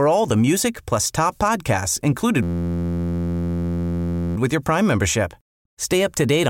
all the music plus top podcasts included with your Prime membership. Stay up to date